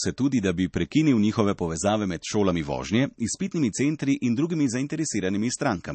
se tudi, da bi prekinil njihove povezave med šolami vožnje, izpitnimi centri in drugimi zainteresiranimi strankami.